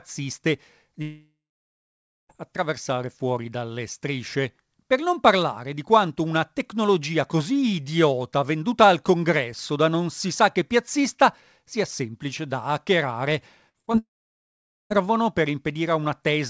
razziste di attraversare fuori dalle strisce. Per non parlare di quanto una tecnologia così idiota venduta al congresso da non si sa che piazzista sia semplice da hackerare. Quanti servono per impedire a una Tesla